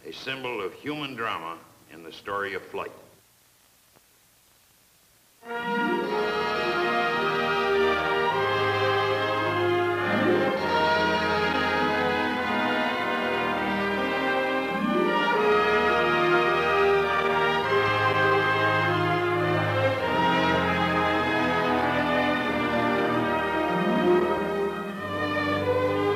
a symbol of human drama in the story of flight.